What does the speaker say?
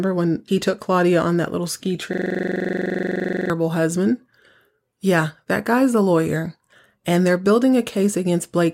when he took Claudia on that little ski trip terrible husband? Yeah, that guy's the lawyer. And they're building a case against Blake,